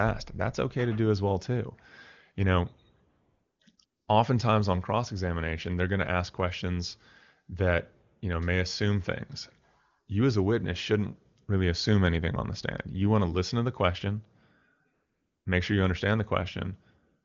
asked, that's okay to do as well, too. You know, oftentimes on cross examination, they're going to ask questions that you know may assume things. You as a witness shouldn't really assume anything on the stand. You want to listen to the question, make sure you understand the question,